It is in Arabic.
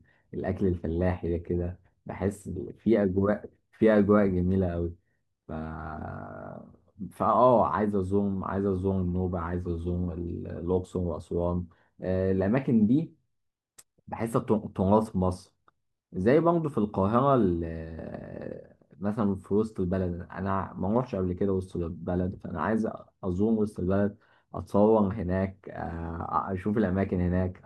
الأكل الفلاحي ده كده بحس في أجواء في أجواء جميلة أوي ف فأه عايز أزوم عايز أزوم النوبة عايز أزوم ال- الأقصر وأسوان آه، الأماكن دي بحس التو- التراث في مصر زي برضه في القاهرة ال- مثلا في وسط البلد أنا ما روحش قبل كده وسط البلد فأنا عايز أزور وسط البلد أتصور هناك آه، أشوف الأماكن هناك